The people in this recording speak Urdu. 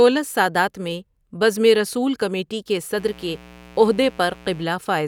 چھولس سادات میں بزم رسوؐل کمیٹی کے صدر کے عہدے پرقبلہ فائز